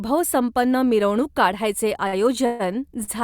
वैभवसंपन्न मिरवणूक काढायचे आयोजन